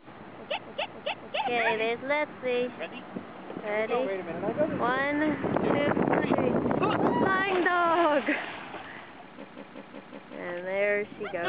Okay, yeah, it is. Let's see. Ready? Ready? Oh, wait a minute. One, two, three. Flying dog! And there she goes.